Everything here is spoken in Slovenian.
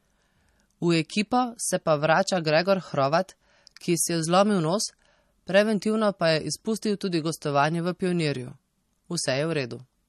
V ekipo se pa vrača Gregor Hrovat, ki si je zlomil nos, preventivno pa je izpustil tudi gostovanje v Pionirju: 'Vse je v redu.